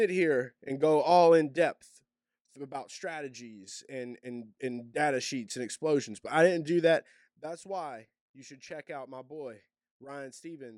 here and go all in depth about strategies and, and, and data sheets and explosions, but I didn't do that. That's why you should check out my boy, Ryan Stevens,